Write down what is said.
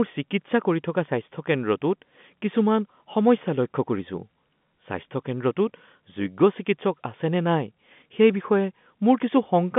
চিকিৎসা কৰি থকা স্বাস্থ্য কেন্দ্ৰটোত কিছুমান সমস্যা লক্ষ্য কৰিছো। স্বাস্থ্য কেন্দ্ৰটোত যোগ্য চিকিৎসক আছেনে নাই সেই বিষয়ে মোৰ কিছু শংকা